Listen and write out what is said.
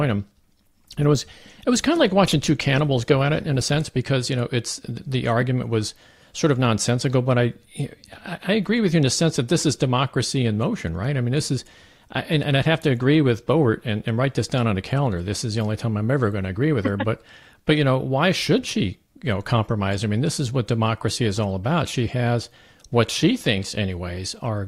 them?" And it was it was kind of like watching two cannibals go at it in a sense because you know it's the argument was sort of nonsensical, but I I agree with you in the sense that this is democracy in motion, right? I mean, this is, and, and I'd have to agree with Boebert and, and write this down on a calendar. This is the only time I'm ever going to agree with her, but but you know, why should she you know compromise? I mean, this is what democracy is all about. She has what she thinks, anyways, are